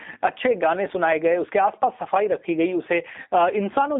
अच्छे गाने सुनाए गए उसके आसपास सफाई रखी गई उसे इंसानों